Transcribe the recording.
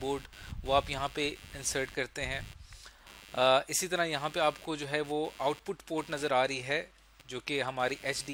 keyboard वो आप यहाँ पे इंसर्ट करते हैं इसी तरह यहाँ पे आपको जो है वो आउटपुट पोर्ट नज़र आ रही है जो कि हमारी एच